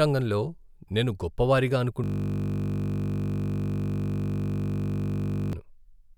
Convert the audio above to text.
రంగంలో నేను గొప్ప వారిగా అనుకుంటున్న